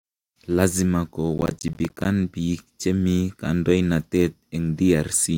Lasima ko wachibikan biik che mi kandoinatet eng DRC